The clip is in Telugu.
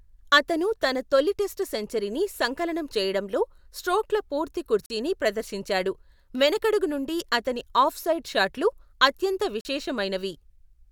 అతను తన తొలి టెస్ట్ సెంచరీని సంకలనం చేయడంలో స్ట్రోక్ల పూర్తి కుర్చీని ప్రదర్శించాడు, వెనుకడుగు నుండి అతని ఆఫ్ సైడ్ షాట్లు అత్యంత విశేషమైనవి.